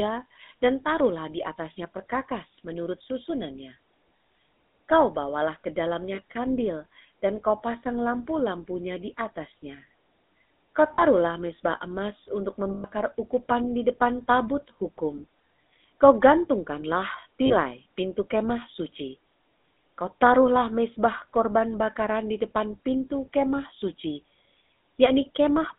dan taruhlah di atasnya perkakas menurut susunannya. Kau bawalah ke dalamnya kandil dan kau pasang lampu-lampunya di atasnya. Kau taruhlah mesbah emas untuk membakar ukupan di depan tabut hukum. Kau gantungkanlah tirai pintu kemah suci. Kau taruhlah mesbah korban bakaran di depan pintu kemah suci, yakni kemah